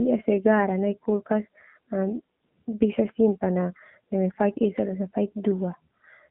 Iya segar bisa simpan neme faik esa losa faik dua.